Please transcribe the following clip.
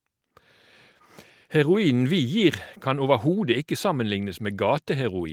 Heroinen vi gir, kan overhodet ikke sammenlignes med gateheroin.